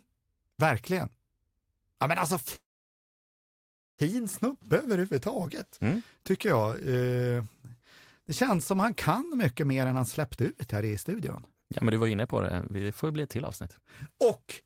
verkligen. Ja men alltså fin snubbe överhuvudtaget, mm. tycker jag. Eh, det känns som han kan mycket mer än han släppte ut här i studion. Ja men du var ju inne på det, vi får bli ett till avsnitt. Och